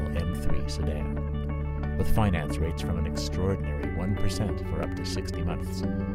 M3 sedan, with finance rates from an extraordinary 1% for up to 60 months,